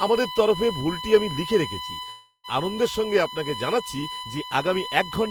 আমাদের তরফে ভুলটি আমি লিখে রেখেছি, আনন্দের সঙ্গে আপনাকে জানাচ্ছি যে, আগামী এক